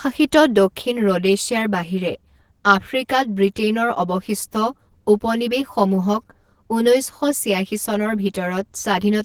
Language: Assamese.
শাসিত দক্ষিণ ৰ'ডেছিয়াৰ বাহিৰে আফ্ৰিকাত ব্ৰিটেইনৰ অৱশিষ্ট উপনিবেশসমূহক ঊনৈছ শ ছিয়াশী চনৰ ভিতৰত স্বাধীনতা